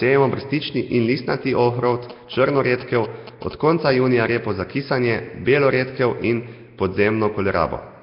sejemo brstični in listnati ohrovt, črno redkev, od konca junija repo za kisanje, belo redkev in podzemno kolerabo.